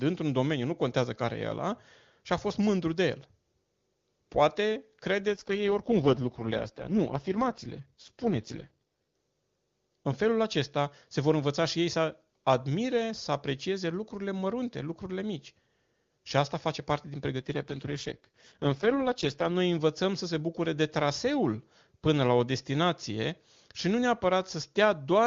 într-un domeniu, nu contează care e ăla, și a fost mândru de el. Poate credeți că ei oricum văd lucrurile astea. Nu, afirmați-le, spuneți-le. În felul acesta se vor învăța și ei să admire, să aprecieze lucrurile mărunte, lucrurile mici. Și asta face parte din pregătirea pentru eșec. În felul acesta noi învățăm să se bucure de traseul până la o destinație și nu neapărat să stea doar